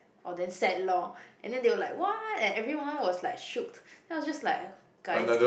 orh then sad lor and then they were like what and everyone was like shooked then I was just like guys